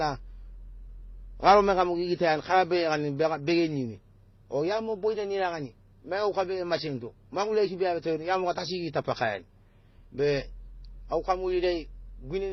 gena garo maiga mogo gigitaiani kara bege ganini bege niuni o aim o bonaini iragani mai gauka bege maseni tu maguri gaigesi beavetoreni gia moga tu asi gigita fakaiani be gauka murirai guinanai